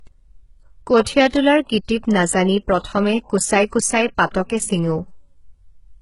কঠীয়া তোলাৰ কিটিপ নাজানি প্ৰথমে কোঁচাই কোঁচাই পাতকে চিঙো